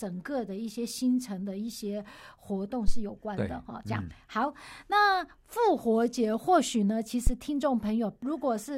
整个的一些星辰。的一些活动是有关的哈，这样好。那复活节或许呢，其实听众朋友，如果是